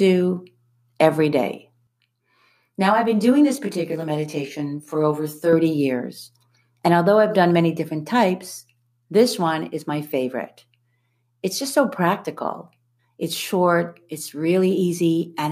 do every day. Now, I've been doing this particular meditation for over 30 years, and although I've done many different types, this one is my favorite. It's just so practical it's short, it's really easy, and